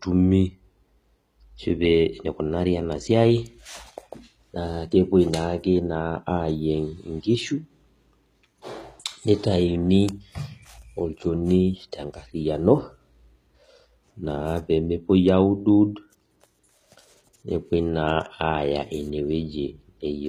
petumi ashu eneikunari enasiai, naa kepoi naake naa ayieng' inkishu nitayuni olchoni tenkarriyiano, naa pemepoi auduwud, nepoi naa aya inewueji